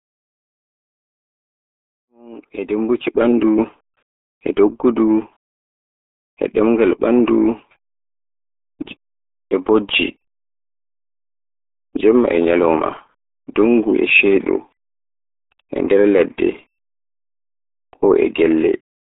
cholli e mbolwaana ko'e mum e dumbuki ɓandu e doggudu e ɗemgal ɓandu e bojji jemma e nyalauma dungu e sheeɗu e nder ladde ko e gelle.